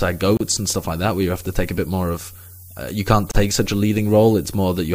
goats and stuff like that, where you have to take a bit more of. Uh, you can't take such a leading role. It's more that you